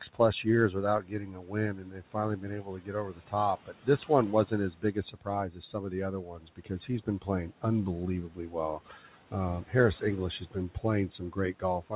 plus years without getting a win and they've finally been able to get over the top. But this one wasn't as big a surprise as some of the other ones because he's been playing unbelievably well. Um, Harris English has been playing some great golf. I'm, I'm